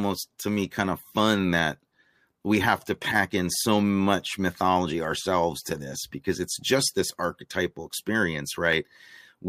almost to me kind of fun that we have to pack in so much mythology ourselves to this because it's just this archetypal experience, right?